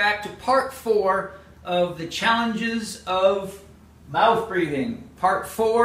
back to part four of the challenges of mouth breathing. Part four,